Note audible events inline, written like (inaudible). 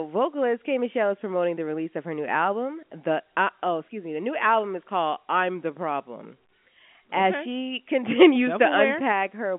vocalist K Michelle is promoting the release of her new album. The uh, oh, excuse me. The new album is called "I'm the Problem." As okay. she (laughs) continues Double to wear. unpack her